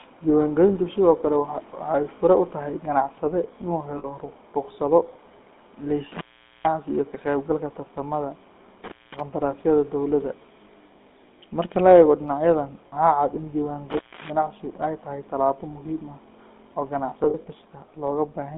Diiwaangelintu sidoo kale waxay fure u tahay ganacsade inuu helo rukhsado, laysimada ganacsi, iyo ka qeybgalka tartamada qandaraasyada dowladda. Marka la eego dhinacyadan, waxaa cad in diiwaangelinta ganacsigu ay tahay tallaabo muhiim ah oo ganacsade kasta looga baahan